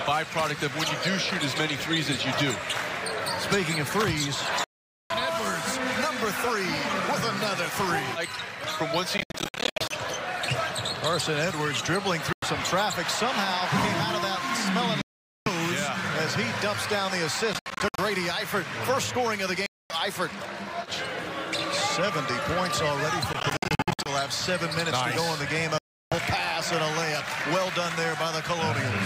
byproduct of when you do shoot as many threes as you do. Speaking of threes, Edwards, number three, with another three. Like, from one season to the next. Carsen Edwards dribbling through some traffic somehow came out of that smelling rose yeah. as he dumps down the assist to Grady Eifert. First scoring of the game Eifert. 70 points already for Purdue, and we still have seven minutes nice. to go in the game. A pass and a layup. Well done there by the Colonials.